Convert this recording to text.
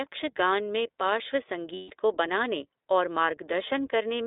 यक्षगान में पार्श्व संगीत को बनाने और मार्गदर्शन करने